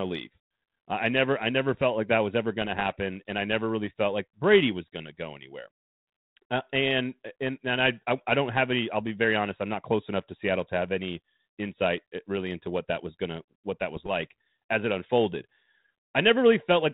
to leave. Uh, I never, I never felt like that was ever going to happen, and I never really felt like Brady was going to go anywhere. Uh, and and and I, I I don't have any. I'll be very honest. I'm not close enough to Seattle to have any insight eh, really into what that was gonna what that was like as it unfolded. I never really felt like